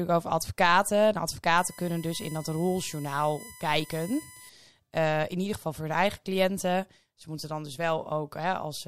over advocaten. En advocaten kunnen dus in dat roljournaal kijken. Eh, in ieder geval voor hun eigen cliënten. Ze moeten dan dus wel ook, hè, als